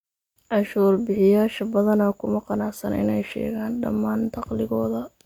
Cashuur bixiyayaasha badanaa kuma qanacsana inay sheegaan dhammaan dakhligooda.